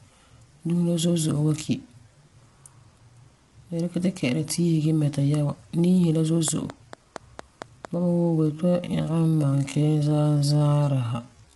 ba wan ki. Le dikɛ tun kɛ'ɛri tiisi gee mɛta yɛ'a wa, niisi la zo'e zo'e, bama woo ba yeti ba maalon ɛgɛ mɛ ki zazaarɛ sa.